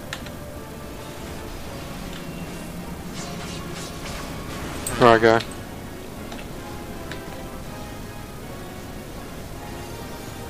Alright, guy.